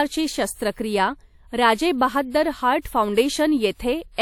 शस्त्रक्रिया Rajebahadur heart foundation येथे